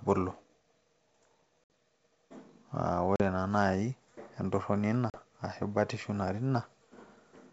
atabolo, ee ore naa naaji entoroni eina, ashu batisho eina